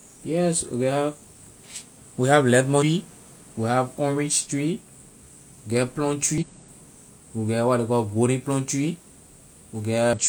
Yes we have we have lemon tree we have orange tree we get plum tree we get what ley call golden plum tree we get